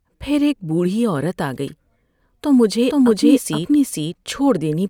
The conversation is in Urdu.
پھر ایک بوڑھی عورت آ گئی تو مجھے اپنی سیٹ چھوڑ دینی